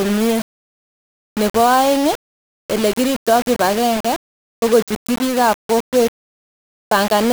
komie . Nebo aeng elekiripta kibagenge ko kochutyi bikab kokwet panganet